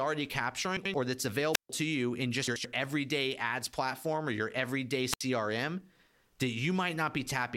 already capturing or that's available to you in just your everyday ads platform or your everyday CRM that you might not be tapping